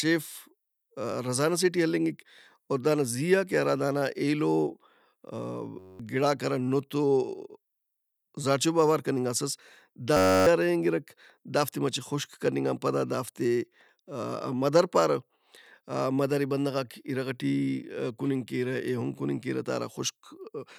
شیف رزان ئسےٹی ہلنگک اور دانا زی آ کہ ہرا داناایلو ا-ا- گڑاس ہراکہ نُت و زارچوبہ اوار کننگاسُس دا آ رہینگِرہ دافتے مچہ خُشک کننگ ان پدا دافتے مدر پارہ۔ مدر ئے بندغاک اِرغ ئٹی کُننگ کیرہ۔ ایہن کننگ کیرہ تہ ہرا خُشک